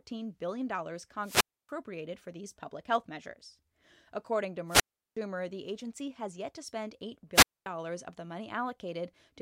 $14 billion Congress appropriated for these public health measures. According to Schumer, the agency has yet to spend $8 of the money allocated to